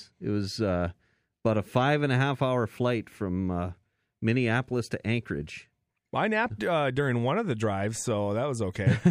It was uh, about a five and a half hour flight from uh, Minneapolis to Anchorage. Well, I napped uh, during one of the drives, so that was okay.